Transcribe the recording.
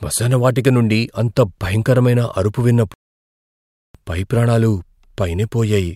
స్మశానవాటిక నుండి అంత భయంకరమైన అరుపు విన్నప్పుడు పై ప్రాణాలు పైనే పోయాయి.